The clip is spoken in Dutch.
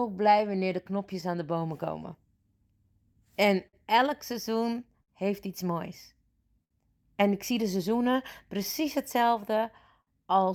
ook blij wanneer de knopjes aan de bomen komen. En elk seizoen heeft iets moois. En ik zie de seizoenen precies hetzelfde